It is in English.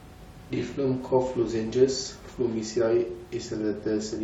Difflam Cough Lozenges Fluimucil Acetylcysteine